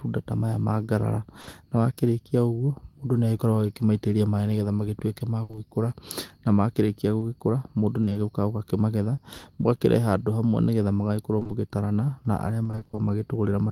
matunda ta maya ma ngarara. Na wakĩrĩkia ũguo mũndũ nĩ akoragwo agĩkĩmaitĩriria maaĩ nĩ getha magĩtuĩke magũgĩkũra. Na makĩrĩkia gũgĩkũra mũndũ nĩ agĩũkaga ũkamagetha ũgakĩrehe handũ hamwe nĩ getha mũgagĩkorwo mũgĩtarana na arĩa magĩkoragwo magĩtugũrĩra